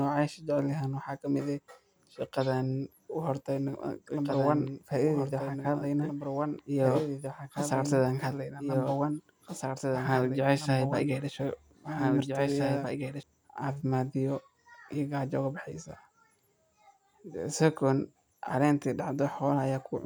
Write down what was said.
noocay shacal lehun waxaa kamid ah shaqadan uhurtay nag noqon ay nabar waan faaidi joo xag haddayna iyo khasaarteydan haddayna namba waan waxaad joceysho baagii hore sho maamirtedaya caafimaadyo iyo gaar jawab xaysa, second aleentay dhacdo xoollaya ku